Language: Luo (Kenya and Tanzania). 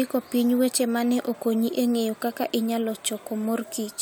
ndiko piny weche ma ne okonyi e ng'eyo kaka inyalo choko morkich.